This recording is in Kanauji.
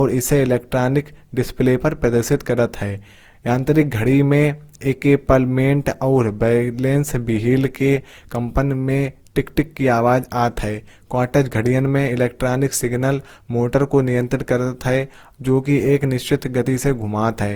और इसे इलेक्ट्रॉनिक डिस्प्ले पर प्रदर्शित करता है। यांत्रिक घड़ी में एक पार्लामेंट और बैलेंस बीहिल के कंपन में टिक टिक की आवाज आता है। क्वार्टर घड़ियाँ में इलेक्ट्रॉनिक सिग्नल मोटर को नियंत्रित करते हैं। जो कि एक निश्चित गति से घुमाता है।